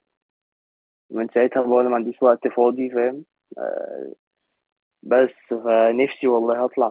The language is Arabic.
من ساعتها بقى أنا ما عنديش وقت فاضي فاهم بس فنفسي والله هطلع